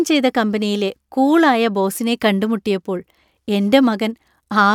ചെയ്ത കമ്പനിയിലെ കൂൾ ആയ ബോസിനെ കണ്ടുമുട്ടിയപ്പോൾ എന്‍റെ മകൻ